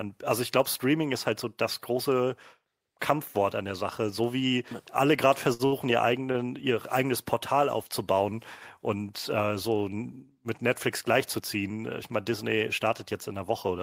an. Also ich glaube, Streaming ist halt so das große Kampfwort an der Sache, so wie alle gerade versuchen, ihr, eigenen, ihr eigenes Portal aufzubauen und äh, so mit Netflix gleichzuziehen. Ich meine, Disney startet jetzt in einer Woche oder